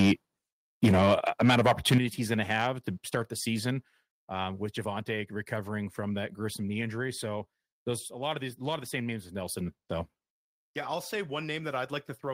you know amount of opportunities he's going to have to start the season um, with Javonte recovering from that gruesome knee injury. So those a lot of these a lot of the same names as Nelson though. Yeah, I'll say one name that I'd like to throw